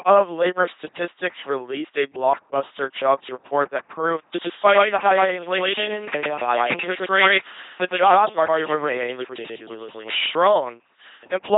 of Labor Statistics released a blockbuster jobs report that proved despite the high inflation and the high interest rates, the jobs market remains ridiculously strong.